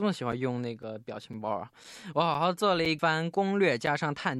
么喜欢用那个表情包啊！我好好做了一番攻略，加上探